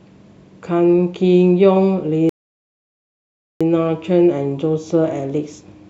Kam Kee Yong Lina Chiam and Joseph Elias